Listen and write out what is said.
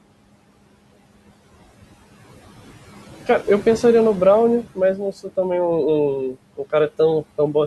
Cara, eu pensaria no Brownie, mas não sou também um, um, um cara tão, tão bom